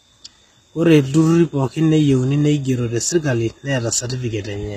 ore ilturrurri pooki neyieuni neigero tesirkali neeta satifiket enye